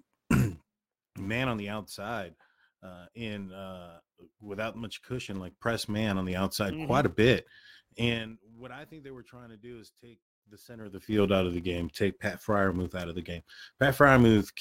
man on the outside uh, in uh, without much cushion, like press man on the outside mm-hmm. quite a bit. And what I think they were trying to do is take the center of the field out of the game, take Pat Freiermuth out of the game. Pat Freiermuth